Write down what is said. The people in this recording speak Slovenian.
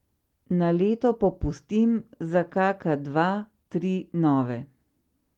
Na leto popustim za kaka dva, tri nove.